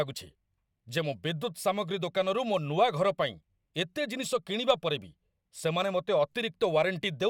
ଲାଗୁଛି ଯେ ମୁଁ ବିଦ୍ୟୁତ ସାମଗ୍ରୀ ଦୋକାନରୁ ମୋ ନୂଆ ଘର ପାଇଁ ଏତେ ଜିନିଷ କିଣିବା ପରେ ବି ସେମାନେ ମୋତେ ଅତିରିକ୍ତ ୱାରେଣ୍ଟି